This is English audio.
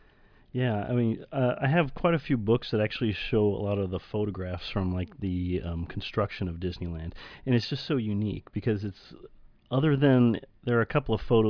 yeah, I mean, uh, I have quite a few books that actually show a lot of the photographs from like the um, construction of Disneyland, and it's just so unique because it's other than there are a couple of photos